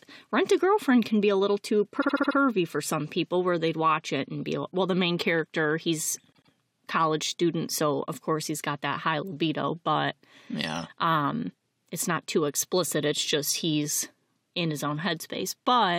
Rent a Girlfriend can be a little too pervy for some people where they'd watch it and be well, the main character, he's college student, so of course he's got that high libido, but yeah, um, it's not too explicit. It's just he's in his own headspace. But